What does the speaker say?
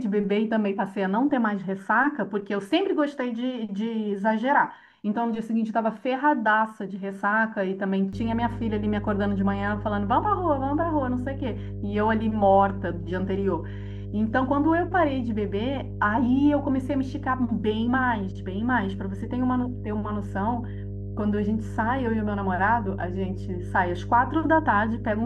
de beber e também passei a não ter mais ressaca, porque eu sempre gostei de, de exagerar. Então, no dia seguinte, estava ferradaça de ressaca e também tinha minha filha ali me acordando de manhã falando: vamos pra rua, vamos pra rua, não sei o quê. E eu ali morta do dia anterior. Então, quando eu parei de beber, aí eu comecei a me esticar bem mais, bem mais. Para você ter uma, no- ter uma noção, quando a gente sai, eu e o meu namorado, a gente sai às quatro da tarde, pega um